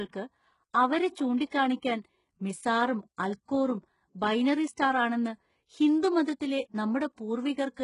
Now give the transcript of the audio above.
അവരെ ചൂണ്ടിക്കാണിക്കാൻ മിസാറും അൽകോറും ബൈനറി സ്റ്റാർ ആണെന്ന് ഹിന്ദു മതത്തിലെ നമ്മുടെ പൂർവ്വികർക്ക്